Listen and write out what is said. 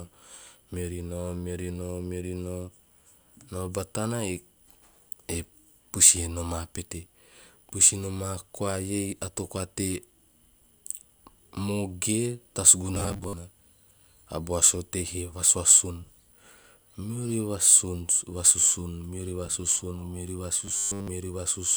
nao- nao batana, e puisi he nomaa pete. Puisi nomaa koa iei, ato koa te moge, tasu gunaha bona, a bua si atei he vasuasun. Meori vasuasun- vasuasun